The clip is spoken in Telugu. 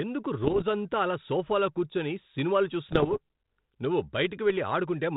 ఎందుకు రోజంతా అలా సోఫాలో కూర్చొని సినిమాలు చూస్తున్నావు? నువ్వు బయటకి వెళ్లి ఆడుకుంటే